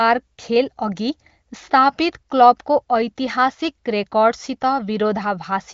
park खेलअघि स्थापित क्लबको ऐतिहासिक रेकर्डसित विरोधाभासी